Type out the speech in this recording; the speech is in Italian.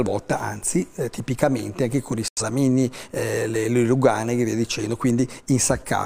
talvolta anzi eh, tipicamente anche con i salamini, eh, le, le, lugane e via dicendo, quindi insaccati,